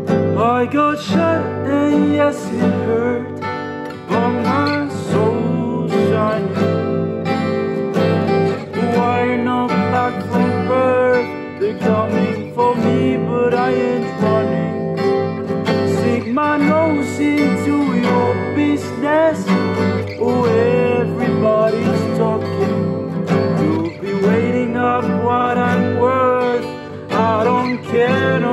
I got shot and yes it hurt But my soul shine trying to